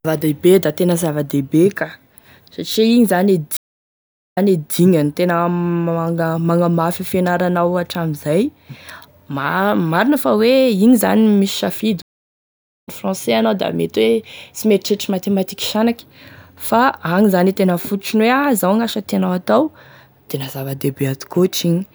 Zava-dehibe da tena zava-dehibe ka satria igny zany e dingany tena magna magnamafy e fianaranao atramizay, maro marina fa hoe igny zany misy safidy français anao da mety hoe sy mieritreritry mathématiques shanaky fa agny zany e tena fototriny hoe ah zao gn'asa tianao atao tena zava-dehibe atokotry igny